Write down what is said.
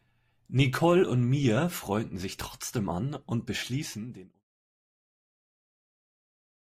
Nicole und Mia freunden sich trotzdem an und beschließen, den untreuen Mann zu töten.